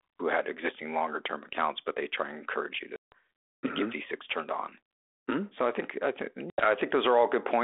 who had existing longer term accounts, but they try and encourage you to, mm-hmm. get V6 turned on. Hmm? So I think I think yeah I think those are all good points